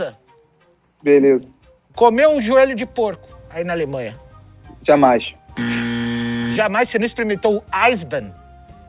Beleza. Comeu um joelho de porco aí na Alemanha? Jamais. Jamais você não experimentou o Eisbahn?